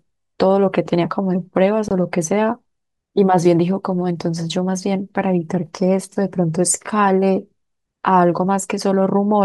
todo lo que tenía como de pruebas o lo que sea, y más bien dijo como, entonces yo más bien para evitar que esto de pronto escale a algo más que solo rumores,